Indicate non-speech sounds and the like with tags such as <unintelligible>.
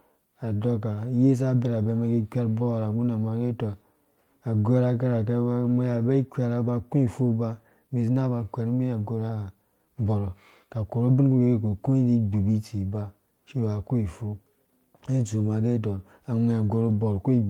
adɔka ayisa abirabe umen ki ikwer ubɔrh ha ngguma umbɔ agɛ tɔ agwerha kirake umbi ka bee ikwɛra ba aku ifu ba umbi si <unintelligible> bɔr ka koru ubin kurki ku igbubitsi ba asi wea ku ifu ngge itsu umbɔ agɛ tɔ angwɛ agweru ubɔrh aku